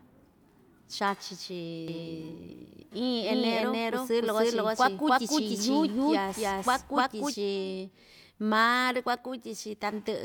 chachi‑chi iin enero kusɨɨ loko‑chi kuakutyi‑chi yutya kuakutyi‑chi mar kuakutyichi tandɨ'ɨ